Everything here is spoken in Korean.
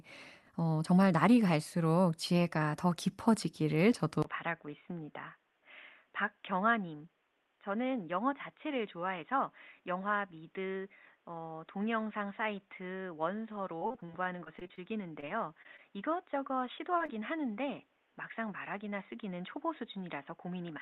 어, 정말 날이 갈수록 지혜가 더 깊어지기를 저도 바라고 있습니다. 박경아님, 저는 영어 자체를 좋아해서 영화 미드, 어, 동영상 사이트, 원서로 공부하는 것을 즐기는데요. 이것저것 시도하긴 하는데 막상 말하기나 쓰기는 초보 수준이라서 고민이 많습니다.